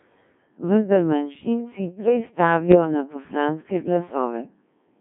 Vendar manjšinci prej stavijo na poslanske glasove.